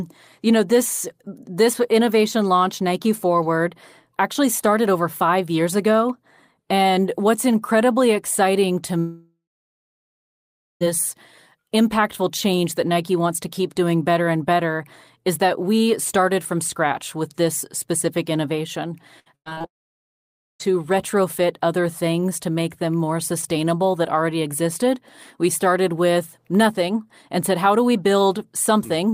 you know this this innovation launch, Nike Forward, actually started over five years ago. And what's incredibly exciting to this impactful change that Nike wants to keep doing better and better is that we started from scratch with this specific innovation. Um, to retrofit other things to make them more sustainable that already existed. We started with nothing and said, how do we build something,